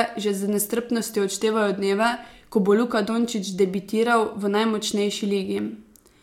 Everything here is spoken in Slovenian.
že z nestrpnostjo odštevajo dneve, ko bo Luka Dončić debitiral v najmočnejši ligi.